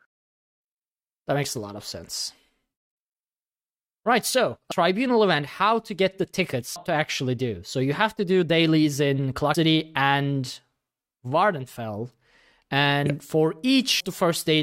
That makes a lot of sense. Right, so tribunal event: how to get the tickets what to actually do. So you have to do dailies in Clockwork City and Vvardenfell and yeah. for each the first daily